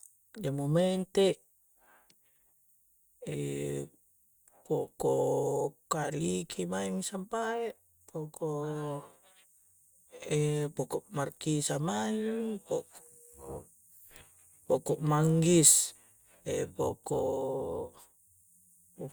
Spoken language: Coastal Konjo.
jammu mente poko' kaliki maingmi sampae poko' poko' markisa maingmi poko' poko' manggis poko'-poko'